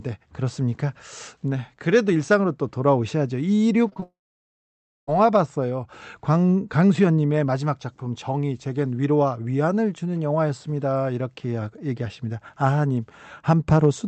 그렇습니까? 네. 그래도 일상으로 또 돌아오셔야죠. 2690님 영화 봤어요. 광, 강수현님의 마지막 작품 정의, 제겐 위로와 위안을 주는 영화였습니다. 이렇게 얘기하십니다. 아하님, 한파로